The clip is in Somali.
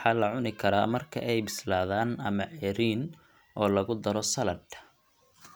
waxaala cunikaraa marka ay bislaadaan ama ceeriin oolagu daro saladh.